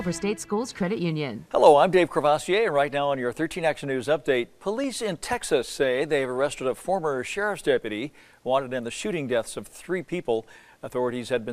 State Schools Credit Union. Hello, I'm Dave Courvoisier, and right now on your 13 Action News Update, police in Texas say they've arrested a former sheriff's deputy wanted in the shooting deaths of three people. Authorities had been